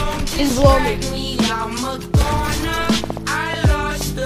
Just blowing. me.